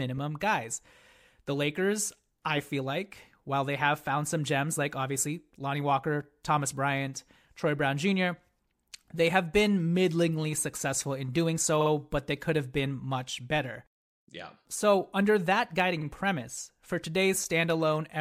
minimum guys. The Lakers, I feel like, while they have found some gems like obviously Lonnie Walker, Thomas Bryant, Troy Brown Jr., they have been middlingly successful in doing so, but they could have been much better. Yeah. So, under that guiding premise, for today's standalone